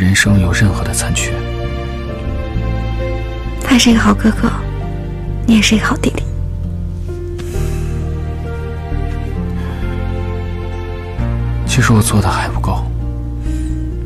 人生有任何的残缺。他是一个好哥哥，你也是一个好弟弟。其实我做的还不够，